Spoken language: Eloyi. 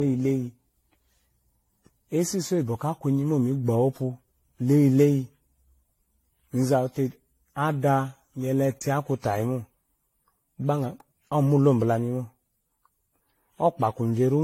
leyi leyi eso iso yi bwɔkwɔ info te laku inyimo leyi eso iso yi bwɔkwɔ infote laku inyimo migbawu opu leyi leyi mizamute ada nyelete aku tayimo omulo balaminro okpakuremu